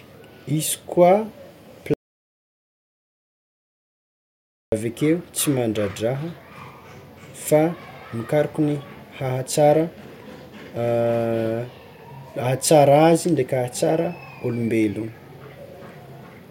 izy koa avekeo tsy mandra-draha fa mikaroky ny ahatsara ahatsara azy ndraiky ahatsara olombelogno.